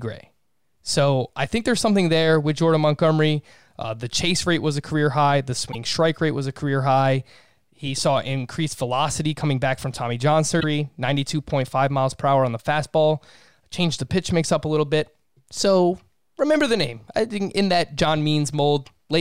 Gray. So I think there's something there with Jordan Montgomery. Uh, the chase rate was a career high, the swinging strike rate was a career high. He saw increased velocity coming back from Tommy John surgery, 92.5 miles per hour on the fastball, changed the pitch mix up a little bit. So remember the name. I think in that John Means mold, late